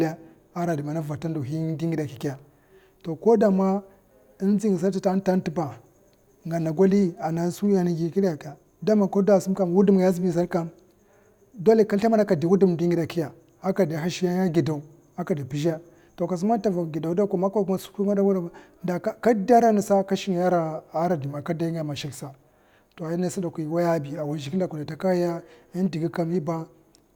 ara diman avata ndi ngidakakke to koda man inzinga sattata tantaba ngana goli man inzi nga sattata tantaba ngana goli ana suya nagi klinka daman kada a simkanu wudumnga azibi satkam dole ka slimbada a kadu wudum ngidakke a kade hash a gidaw in pizha ko kos mam tavak a gidaw dak maka gwats skwi man ka gede wura dokwa daka deranasa a ka shik ngaya ara diman ka dingayaisa to innas dakwa iwaibi iwai zhikle gwada takahaya indiga kamiba